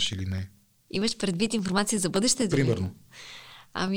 или не. Имаш предвид информация за бъдещето? Примерно.